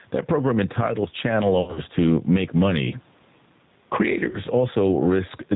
That program entitles channel owners to make money. Creators also risk